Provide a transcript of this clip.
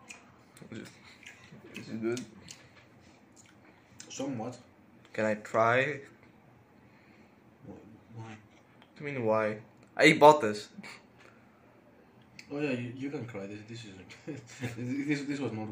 Is it good? Somewhat. Can I try? Why? I mean, why? I bought this. Oh yeah, you, you can cry. This this is this this was not